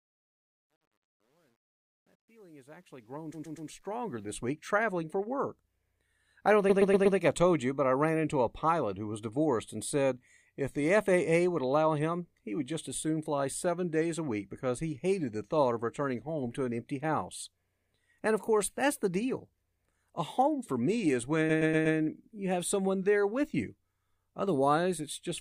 like I have a home anymore, and that feeling has actually grown stronger this week traveling for work. I don't think I told you, but I ran into a pilot who was divorced and said if the FAA would allow him, he would just as soon fly seven days a week because he hated the thought of returning home to an empty house. And of course, that's the deal. A home for me is when you have someone there with you. Otherwise, it's just